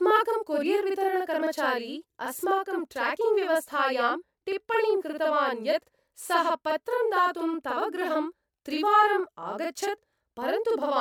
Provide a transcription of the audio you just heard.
अस्माकं कोरियर्वितरणकर्मचारी अस्माकं ट्र्याकिंग्व्यवस्थायां टिप्पणीं कृतवान् यत् सः पत्रं दातुं तव गृहं त्रिवारं आगच्छत्, परन्तु भवान्